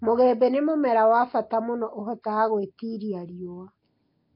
Mũgĩmbĩ nĩ mũmera wa bata mũno ũhotaga gwĩtiiria riũa